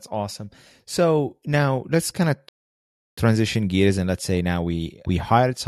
awesome so now let's kind of transition gears and let's say now we we hired